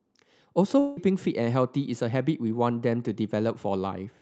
also keeping fit and healthy is a habit we want them to develop for life